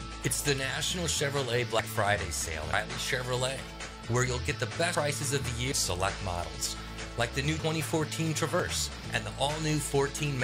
It's the National Chevrolet Black Friday sale Riley Chevrolet, where you'll get the best prices of the year select models, like the new 2014 Traverse and the all new 14